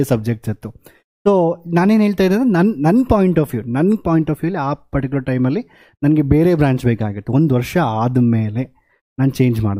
subjects ಇತ್ತು so ನಾನೇನು ಹೇಳ್ತಾ ಇದ್ದೆ ನನ್ನ ನನ್ನ ಪಾಯಿಂಟ್ ಆಫ್ ವ್ಯೂ ನನ್ನ ಪಾಯಿಂಟ್ ಆಫ್ ವ್ಯೂಲಿ ಆ ಪರ್ಟಿಕ್ಯುಲರ್ ಟೈಮಲ್ಲಿ ನನಗೆ ಬೇರೆ ಬ್ರಾಂಚ್ ಬೇಕಾಗಿತ್ತು ಒಂದು ವರ್ಷ ಆದ ಮೇಲೆ ನಾನು ಚೇಂಜ್ ಮಾಡಿದೆ